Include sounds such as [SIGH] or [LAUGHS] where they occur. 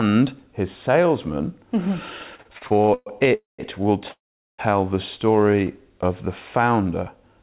and his salesmen, [LAUGHS] for it will tell the story of the founder